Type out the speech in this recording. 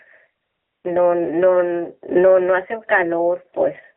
no, no, no, no hace calor, pues,